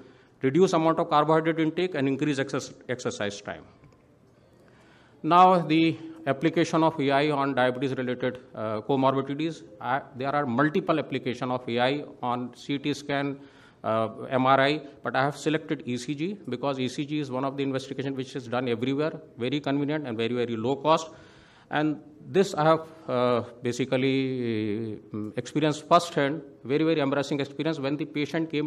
reduce amount of carbohydrate intake and increase exercise time. Now the application of AI on diabetes related uh, comorbidities, uh, there are multiple application of AI on CT scan, uh, MRI, but I have selected ECG because ECG is one of the investigation which is done everywhere, very convenient and very, very low cost. And this I have uh, basically mm, experienced firsthand, very, very embarrassing experience when the patient came